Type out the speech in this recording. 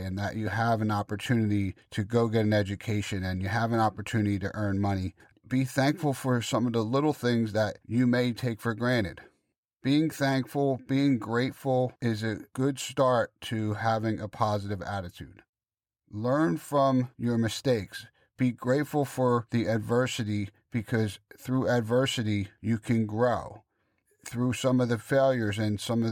and that you have an opportunity to go get an education and you have an opportunity to earn money. Be thankful for some of the little things that you may take for granted. Being thankful, being grateful is a good start to having a positive attitude. Learn from your mistakes be grateful for the adversity because through adversity, you can grow. Through some of the failures and some of